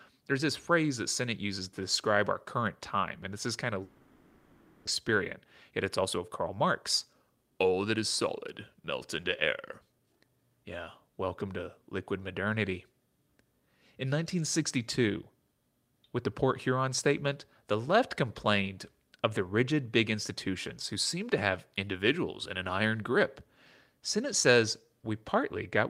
there's this phrase that Sennett uses to describe our current time, and this is kind of Shakespearean, yet it's also of Karl Marx. All that is solid melts into air. Yeah, welcome to liquid modernity. In 1962, with the Port Huron statement, the left complained of the rigid big institutions who seemed to have individuals in an iron grip. Sennett says, We partly got